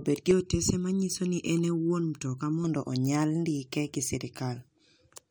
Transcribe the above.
obed gi otese manyiso ni en e wuon mtoka mondo onyal ndike gi sirkal.